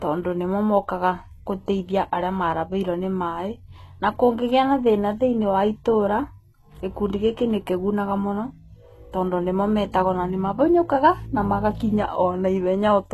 tondũ nĩmo mokaga gũteithia andũ arĩa marabĩirwo nĩ maaĩ na kũngĩgĩa na thĩna thĩiniĩ wa itũra, gĩkundi gĩkĩ nĩkĩgũnaga mũno, tondũ nĩmo metagwo na nĩmamonyokaga magakinya ona ihenya